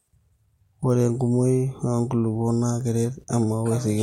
ore enkumoi oo nkulupuok naa keret emauai sikitoi